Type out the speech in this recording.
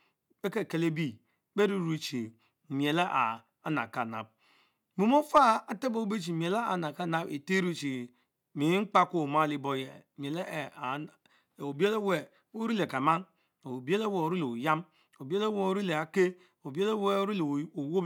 bekelkel ebie keh we me chi mier aha amalo kanab. mom ofa atebo-béy chie miel aha amabokapab eten mien chie, miekpakne omale boryeh kama mud ehe, obiele oweh Obiel eweh oriele oyam, Obieteweh one le akeh obel oven orille owop